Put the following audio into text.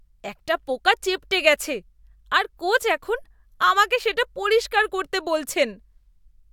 একটা পোকা চেপ্টে গেছে আর কোচ এখন আমাকে সেটা পরিষ্কার করতে বলছেন।